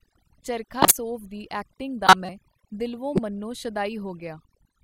Cherkasov ਦੀ acting ਦਾ ਮੈਂ ਦਿਲਵੋਂ-ਮਨੋਂ ਸ਼ੈਦਾਈ ਹੋ ਗਿਆ.